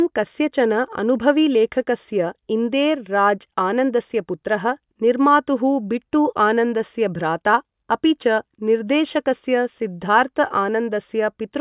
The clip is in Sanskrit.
कस्यचन अनुभवीलेखकस्य इंदेर् राज् आनंदस्य पुत्रः, निर्मातुः बिट्टू आनंदस्य भ्राता, अपि च निर्देशकस्य सिद्धार्थ आनंदस्य